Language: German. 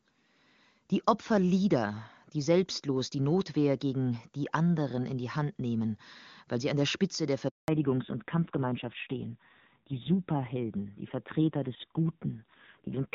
Die Opferlieder, die selbstlos die Notwehr gegen die anderen in die Hand nehmen, weil sie an der Spitze der Verteidigungs- und Kampfgemeinschaft stehen die Superhelden, die Vertreter des Guten, die den